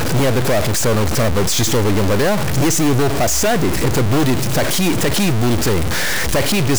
неадекватных сторонников Трампа с 6 января. Если его посадить, это будут такие, такие бунты, такие